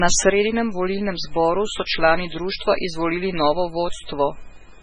Na sredinem volilnem zboru so člani društva izvolili novo vodstvo.